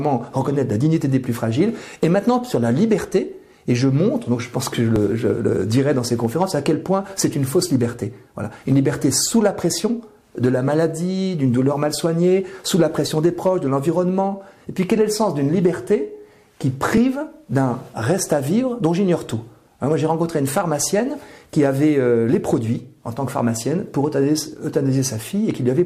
vraiment reconnaître la dignité des plus fragiles. Et maintenant, sur la liberté, et je montre, donc je pense que je le, je le dirai dans ces conférences, à quel point c'est une fausse liberté. Voilà, une liberté sous la pression de la maladie, d'une douleur mal soignée, sous la pression des proches, de l'environnement. Et puis quel est le sens d'une liberté qui prive d'un reste à vivre dont j'ignore tout Hein, moi, j'ai rencontré une pharmacienne qui avait euh, les produits en tant que pharmacienne pour euthanasier, sa fille et qui lui avait